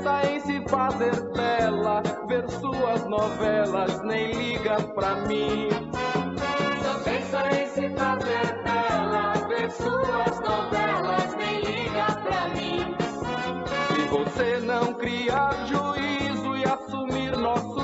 pensa em se fazer bela, ver suas novelas, nem liga pra mim pensa em se fazer bela, ver suas novelas, nem liga pra mim. Se você não criar juízo e assumir nosso